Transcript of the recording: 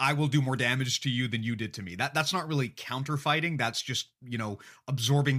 I will do more damage to you than you did to me. That that's not really counterfighting. That's just you know absorbing